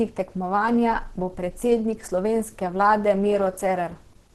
tekmovanja bo predsednik slovenske vlade Miro Cerar.